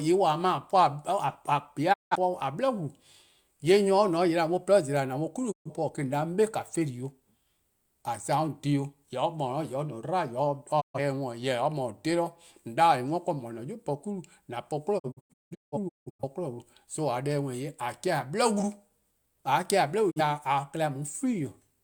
:a mu-eh dhih 'tmo-' :yee' po-a 'bli-wlu: :yee' :mor nyor :ne 'o, or no 'kwi-wlu nyor :yee' an mu-or 'kwi-wlu po-', :on 'da 'on 'be :ka fina' 'o, :a za-' dhih 'o, :yee' or :ne 'dlu-dih dua' or deh-dih worn 'i. Jorwor: or :mor :or 'dhe-a dih :on 'de :or :ne-a 'worn :yee' :mor :korn 'yu-a po 'kwi-wlu, :an po 'kwinehbo-wlu, 'yu-a po 'kwi-wlu, :an po 'kwinehbo-wlu, so :a se-: deh-dih 'worn 'i. A 'nyi-a chean' :a 'bli wlu :mor :a chean' :a bli wlu :yee' :a klehkpeh :a mu free.